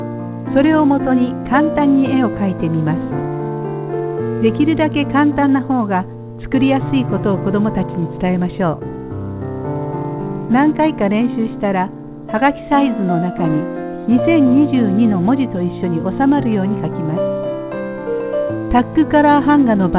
それをもとに簡単に絵を描いてみます。できるだけ簡単な方が作りやすいことを子どもたちに伝えましょう。何回か練習したらはがきサイズの中に2022の文字と一緒に収まるように書きますタックカラー版画の場